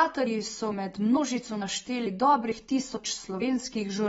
so med množico našteli dobrih tisoč slovenskih